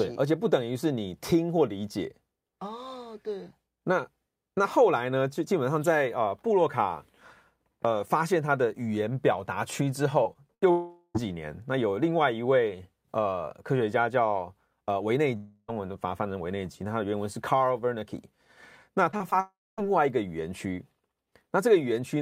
对，而且不等于是你听或理解。哦，对。那那后来呢？就基本上在呃布洛卡，呃发现他的语言表达区之后，又几年，那有另外一位呃科学家叫呃维内文都把它翻成维内基，他的原文是 Carl Wernicke。那他发另外一个语言区，那这个语言区